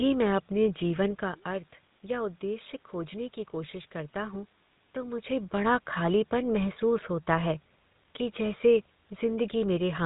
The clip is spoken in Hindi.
भी मैं अपने जीवन का अर्थ या उद्देश्य खोजने की कोशिश करता हूँ तो मुझे बड़ा खालीपन महसूस होता है कि जैसे ज़िंदगी मेरे